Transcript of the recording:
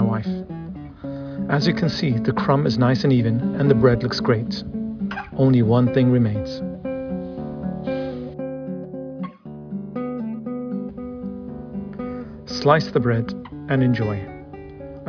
wife. As you can see, the crumb is nice and even, and the bread looks great. Only one thing remains. slice the bread, and enjoy.